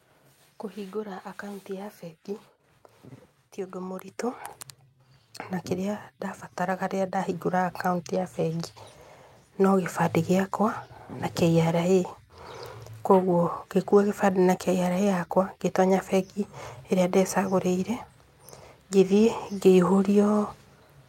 Kũhingũra akaũnti ya bengi ti ũndũ mũritũ, na kĩrĩa ndarabataraga ngĩhingũra akaũnti ya bengi no gĩbandĩ gĩakwa na KRA kwoguo ngĩkua kĩbandĩ na KRA yakwa ngĩtonya bengi ĩrĩa ndecagũrĩire, ngĩthiĩ ngĩihũrio,